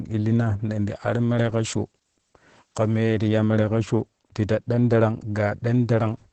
illina nen ti ar mere ka sho ka mee ti ya mere ka sho ti ya ɗen darang ga ɗen darang